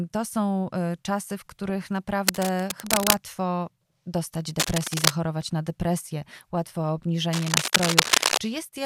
to są e, czasy, w których naprawdę chyba łatwo dostać depresji, zachorować na depresję, łatwo obniżenie nastroju. Czy jest